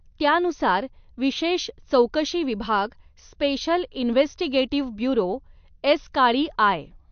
त्यानुसार, विशेष चौकशी विभाग स्पेशल इन्व्हेस्टिगेटिव्ह ब्यूरो एसकाळीआय.